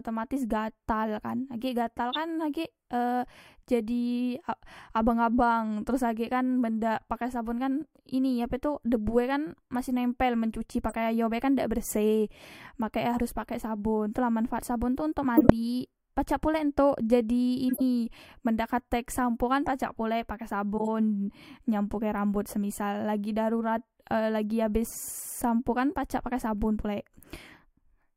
otomatis gatal kan agek gatalkan agek e jadi abang abang teros agek kan men dak pake sabon kan ni ape tu debue kan masih nempel men cuci pake ayo be kan dak berse makek e harus pake sabon tula manfaat sabon tu ontok mandik pacak pulek ontok dijadi ini men dak katek sampo kan pacak pulek pakai sabon nyampokke sabon semisal lagi darurat e lagi abes sampo kan pacak pakai sabon pulek